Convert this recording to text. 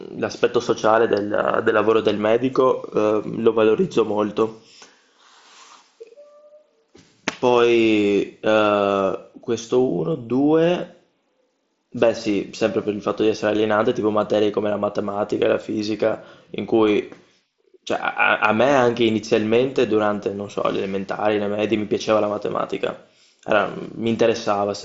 l'aspetto sociale del del lavoro del medico, uhm, lo valorizzo molto. Poi, uhm, questo 1, 2, beh sì, sempre per il fatto di essere alienante, tipo materie come la matematica e la fisica in cui Cioè, a, a- a me anche inizialmente durante, non so, le elementari, le medie, mi piaceva la matematica. Era- mi interessava,